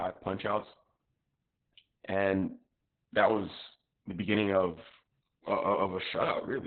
five punchouts, and that was the beginning of uh, of a shutout. Really,